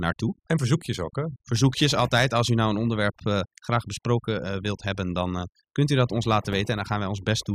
naartoe. En verzoekjes ook, hè? Verzoekjes altijd. Als u nou een onderwerp graag besproken wilt hebben, dan kunt u dat ons laten weten. En dan gaan wij ons best